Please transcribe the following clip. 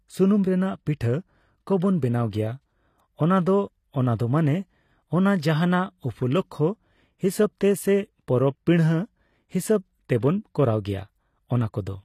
ᱥᱩᱱᱩᱢ ᱨᱮᱱᱟᱝ ᱯᱤᱴᱷᱟᱹ ᱠᱚᱵᱚᱱ ᱵᱮᱱᱟᱣ ᱜᱮᱭᱟ ᱚᱱᱟ ᱫᱚ᱾ ᱚᱱᱟ ᱫᱚ ᱢᱟᱱᱮ ᱚᱱᱟ ᱡᱟᱦᱟᱸᱱᱟᱜ ᱩᱯᱚᱞᱚᱠᱠᱷᱚ ᱦᱤᱥᱟᱹᱵ ᱛᱮ ᱥᱮ ᱯᱚᱨᱚᱵ ᱯᱤᱬᱦᱟᱹ ᱦᱤᱥᱟᱹᱵ ᱛᱮᱵᱚᱱ ᱠᱚᱨᱟᱣ ᱜᱮᱭᱟ ᱚᱱᱟ ᱠᱚᱫᱚ᱾